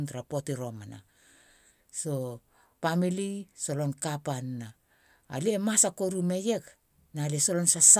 tara poati romana. pamili solon kapan na alia masa koru meieg na lia solon